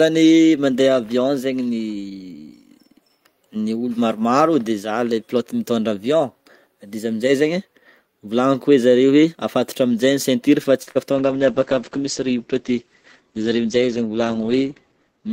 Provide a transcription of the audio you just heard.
zany mandeha avion zegny ny ny olo maromaro de zah le pilote mitondra avion de izy amin'jay zegny volagniko hoe zare hoe afatotra amin'jay ny ceinture fa tsika efa tonga amin'ny habakabaka misy rivotra aty, de zare amin'jay zegny volagnina hoe